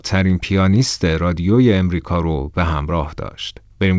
پیانیست رادیوی امریکا رو به همراه داشت. بریم